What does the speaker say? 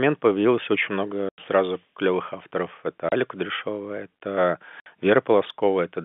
момент появилось очень много сразу клевых авторов. Это Аля Кудряшова, это Вера Полоскова, это